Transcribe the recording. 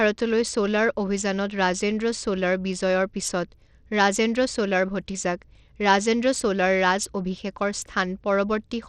ভাৰতলৈ চোলাৰ অভিযানত ৰাজেন্দ্ৰ চোলাৰ বিজয়ৰ পিছত ৰাজেন্দ্ৰ চোলাৰ ভতিজাক ৰাজেন্দ্ৰ চোলাৰ ৰাজ অভিষেকৰ স্থান পৰৱৰ্তী